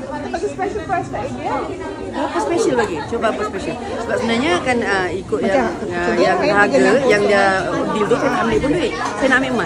Special price tak, eh? apa special bagi? Cuba apa special? Sebab sebenarnya akan uh, ikut Macam yang, uh, yang harga yang dia deal tu saya nak ambil pun duit. Saya nak ambil emas